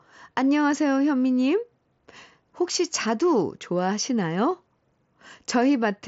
안녕하세요, 현미님. 혹시 자두 좋아하시나요? 저희